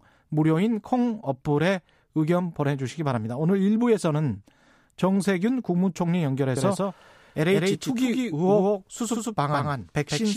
무료인 콩 어플에 의견 보내주시기 바랍니다. 오늘 1부에서는 정세균 국무총리 연결해서 LH 투기 의혹 수습 방안, 백신